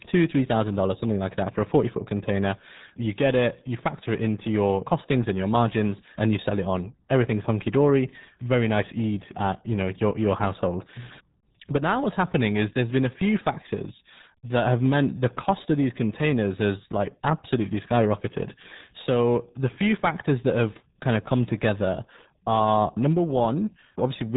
Two, three thousand dollars, something like that, for a forty foot container. You get it, you factor it into your costings and your margins, and you sell it on. Everything's hunky dory, very nice Eid at you know your your household. But now what's happening is there's been a few factors that have meant the cost of these containers has like absolutely skyrocketed. So the few factors that have kind of come together are number one, obviously, with